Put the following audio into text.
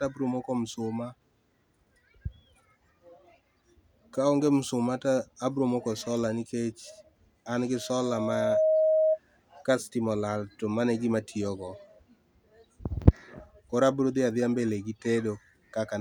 abiro moko msuma, ka onge msuma to abiro moko solar nikech an gi solar ma ka stima olal to mano e gima atiyo go. Koro abiro dhi adhia mbele gi tedo kaka